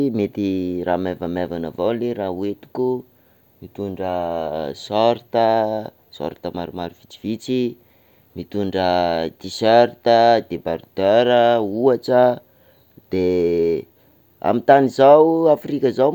mety raha maivamaivana avao ley raha hoentiko, mitondra sorta, sorta maromaro vitsivitsy, mitondra t-shirt, debardeur ohatra, amin'ny tany zao Afrika zao